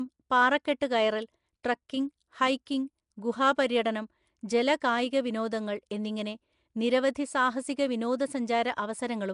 പാറക്കെട്ടുകയറല്‍, trekking, hiking, ഗുഹാപര്യടനം, ജലകായികവിനോദങ്ങള്‍ എന്നിങ്ങനെ നിരവധി സാഹസിക വിനോദസഞ്ചാര അവസരങ്ങളും